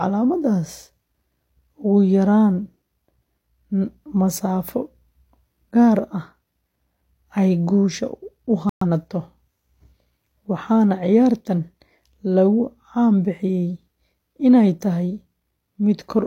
calaamaddaas ugu yaraan masaafo gaar ah ay guusha u hanato, waxaana ciyaartan lagu caan baxay inay tahay mid kor